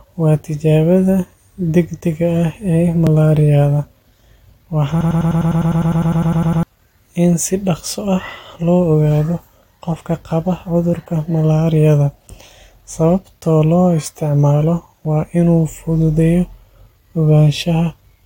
Waa tijaabada degdegga ah ee malaariyada, waxaana in si dhaqso ah loo ogaado qofka qaba cudurka malaariyada. Sababta loo isticmaalo waa in uu fududeeyo ogaanshaha